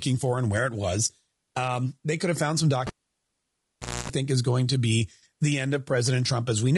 looking for and where it was. Um, they could have found some documents, think is going to be the end of President Trump as we